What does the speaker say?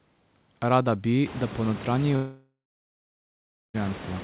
Rada bi, da ponotranjijo državljanstva.